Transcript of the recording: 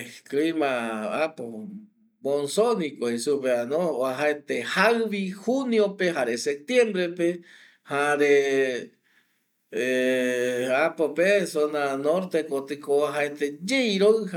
clima äpo monsonico jei supevano oajaete jaivi juniope jare septiembrepe jare äpope zona nortekotɨko jae oajaeteye iroɨ